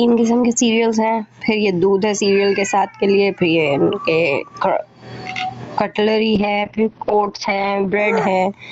तीन किस्म के सीरियल्स हैं फिर ये दूध है सीरियल के साथ के लिए फिर ये इनके कटलरी है फिर ओट्स हैं ब्रेड है